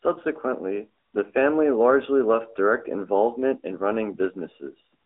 Subsequently, the family largely left direct involvement in running businesses.